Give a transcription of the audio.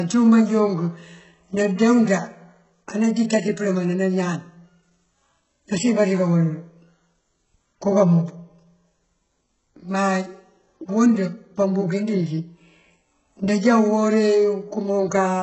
cíwun banjonk nadewunta ananjita ţí pëlëmananañan nasiyën baţí ká wël, kooko kamob. Má wund bambukind iyiki ndajá uwora wí unkëmunkáa